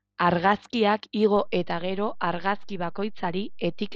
Argazkiak igo eta gero, argazki bakoitzari